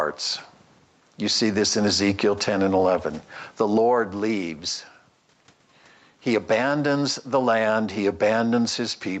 departs. You see this in Ezekiel 10 and 11. The Lord leaves. He abandons the land, he abandons his